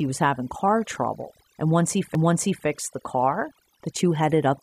he was having car trouble. And once he fixed the car, the two headed up